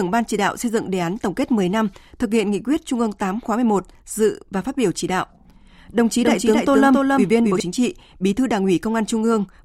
ban chỉ đạo xây dựng đề án tổng kết 10 năm thực hiện nghị quyết Trung ương 8 khóa 11 dự và phát biểu chỉ đạo. Đồng chí Đại tướng Tô Lâm, Ủy viên Bộ Chính trị, Bí thư Đảng ủy Công an Trung ương,